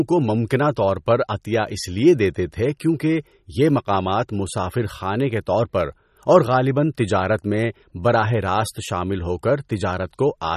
کو ممکنہ طور پر عطیہ اس لیے دیتے تھے کیونکہ یہ مقامات مسافر خانے کے طور پر اورغالباً تجارت میں براہ راست شامل ہو کر تجارت کو